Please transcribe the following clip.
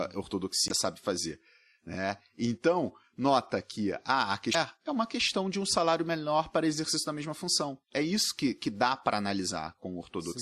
uhum. ortodoxia sabe fazer. Né? Então, nota que ah, a questão mulher é uma questão de um salário menor para exercício da mesma função. É isso que, que dá para analisar com ortodoxia.